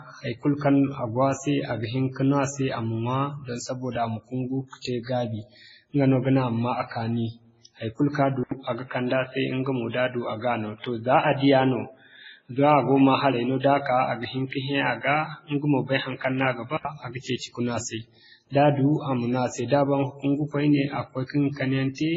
haikulu kaŋ go a se a ga hini ka no a se a ma ɲwa, doŋ sabida a ma kungu ka te gaabi. Ɲga no ga naŋ a ma'ma a kaani haikulu kaŋ a du, a ga kanda a se ɲga mo da du a ga no toh za a diya no, za a go ma haray no da ka, a ga hin ka hẽ a ga, ɲga mo bay haŋkaŋ no a ga ba, a ga ceeci ka no a se. Da du, a ma no a se da baŋ ka kungu koyne, a ga koy ka ɲga kani yaŋ te